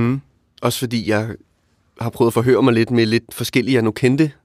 Mm. Også fordi jeg har prøvet at forhøre mig lidt med lidt forskellige, jeg nu kendte,